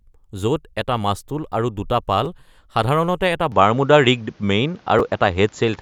য’ত এটা মাস্তুল আৰু দুটা পাল, সাধাৰণতে এটা বাৰমুদা ৰিগ্ড মেইন আৰু এটা হেডছেইল